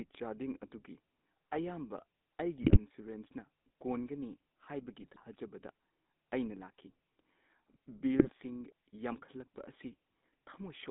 ꯆꯥꯗꯤꯡ ꯑꯗꯨꯒꯤ ꯑꯌꯥꯝꯕ ꯑꯩꯒꯤ ꯏꯟꯁꯨꯔꯦꯟꯁꯅ ꯀꯣꯟꯒꯅꯤ ꯍꯥꯏꯕꯒꯤ ꯊꯥꯖꯕꯗ ꯑꯩꯅ ꯂꯩꯈꯤ꯫ ꯕꯤꯜꯁꯤꯡ ꯌꯥꯝꯈꯠꯂꯛꯄ ꯑꯁꯤ ꯊꯃꯣꯢ